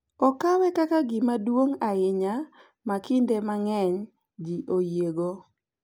okawe kaka gima duong’ ahinya ma kinde mang’eny ji oyiego, .